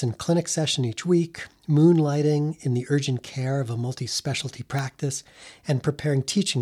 clinic session each week, moonlighting in the urgent care of a multi specialty practice, and preparing teaching